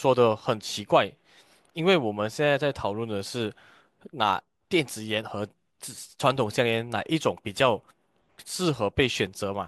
说的很奇怪，因为我们现在在讨论的是。那电子烟和自传统香烟哪一种比较适合被选择嘛？